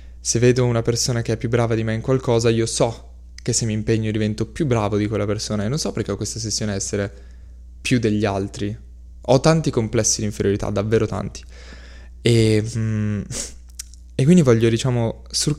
se vedo una persona che è più brava di me in qualcosa, io so che se mi impegno divento più bravo di quella persona e non so perché ho questa sessione essere più degli altri. Ho tanti complessi di inferiorità, davvero tanti. E, mm, e quindi voglio, diciamo,